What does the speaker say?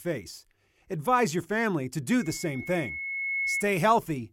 face. Advise your family to do the same thing. Stay healthy.